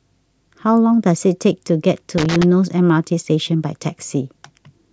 how long does it take to get to Eunos M R T Station by taxi